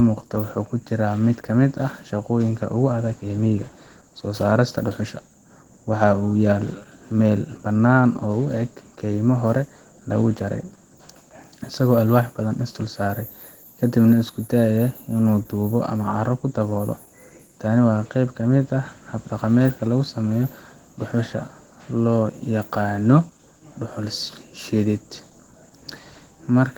muuqda waxa uu ku jiraa mid ka mid ah shaqooyinka ugu adag ee miyiga soo saarista dhuxusha. Waxa uu yaal meel bannaan oo u eg keymo hore lagu jaray, isagoo alwaax badan is dul saaray, kadibna isku dayaya inuu dhoobo ama carro ku daboolo. Tani waa qayb ka mid ah hab dhaqameed lagu sameeyo dhuxusha, oo loo yaqaanno dhuxul-shidid. Marka